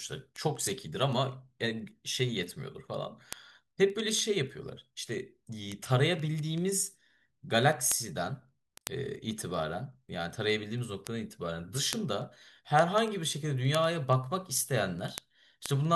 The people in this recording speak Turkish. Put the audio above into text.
Çok zekidir ama yani şey yetmiyordur falan. Hep böyle şey yapıyorlar. İşte e, tarayabildiğimiz galaksiden e, itibaren yani tarayabildiğimiz noktadan itibaren dışında herhangi bir şekilde dünyaya bakmak isteyenler işte